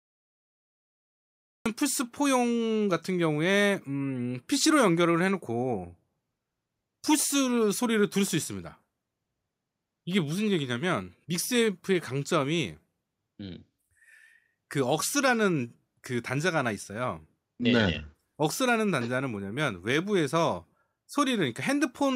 플스4용 같은 경우에, 음, PC로 연결을 해놓고, 플스 소리를 들을 수 있습니다. 이게 무슨 얘기냐면, 믹스프의 강점이, 음. 그, 억스라는 그 단자가 하나 있어요. 네. 네. 억스라는 단자는 뭐냐면, 외부에서 소리를, 그러니까 핸드폰